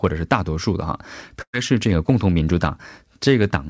或者是大多数的哈，特别是这个共同民主党。这个党